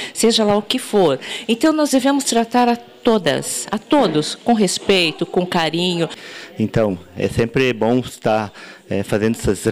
seja lá o que for. Então, nós devemos tratar a todas, a todos, com respeito, com carinho. Então, é sempre bom estar é, fazendo essas